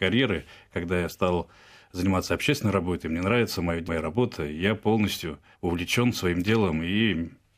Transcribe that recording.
карьеры, когда я стал заниматься общественной работой, мне нравится мое моя работа, я полностью увлечен своим делом и